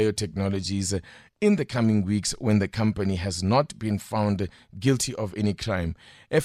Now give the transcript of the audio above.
Technologies in the coming weeks when the company has not been found guilty of any crime.